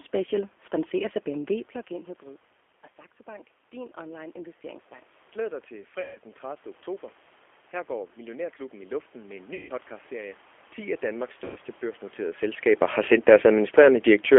Special sponseres af BMW Plug-in Hybrid og Saxo Bank, din online investeringsbank. Glæd dig til fredag den 30. oktober. Her går Millionærklubben i luften med en ny podcastserie. 10 af Danmarks største børsnoterede selskaber har sendt deres administrerende direktør